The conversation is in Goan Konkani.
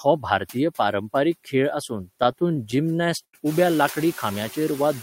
हो भारतीय पारंपारीक खेळ आसून तातूंत जिमनास्ट उब्या लांकडी खांब्याचेर वा